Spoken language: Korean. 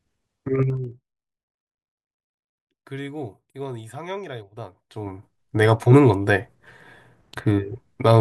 음, 그리고 이건 이상형이라기보단 좀 내가 보는 건데, 그 나는